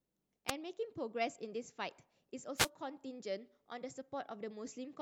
and making progress in this fight is also contingent on the support of the Muslim